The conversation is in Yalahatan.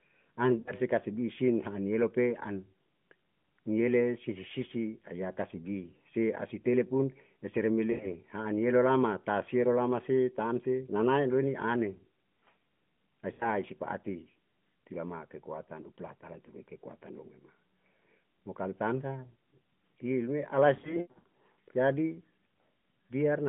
an biar si kasibi isin ha'a nielo pe an niele sisi sisi aya kasibi se ase tele pun esere mile'e a an nielo olama tasiero olama si ta'm si nanae loeni ane ae i sipa'ati tirama kekuatan upu laha tala i tu kekuatan lo'ue me mo kalu tamsa ye lue alae seina jadi biar